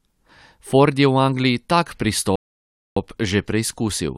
Ford je v Angliji tak pristop že preizkusil.